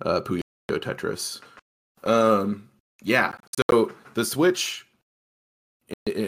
uh puyo puyo tetris um yeah so the switch it, it